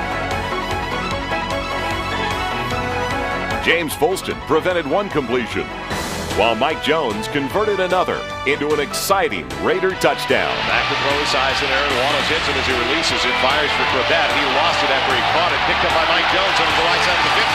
James Folston prevented one completion, while Mike Jones converted another into an exciting Raider touchdown. throw, size in Aaron Wallace hits it as he releases it, fires for Trebet. He lost it after he caught it, picked up by Mike Jones on the right side of